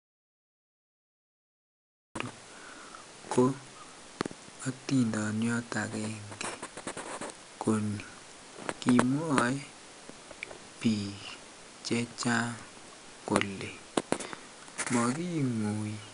ko atindoniot agenge koni kimwae biik chechang kole making'oi